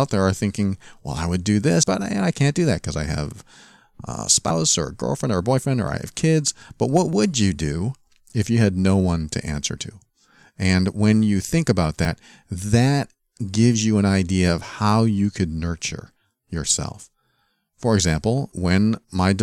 out there are thinking, well, I would do this, but I, I can't do that because I have a spouse or a girlfriend or a boyfriend or I have kids. But what would you do if you had no one to answer to? And when you think about that, that gives you an idea of how you could nurture yourself. For example, when my